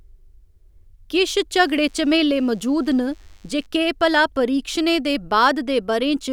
किश झगड़े झमेले मजूद न जे केह्‌‌ भला परीक्षणें दे बाद दे ब'रें च